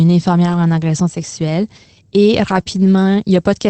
une infirmière en agression sexuelle. Et rapidement, il n'y a pas de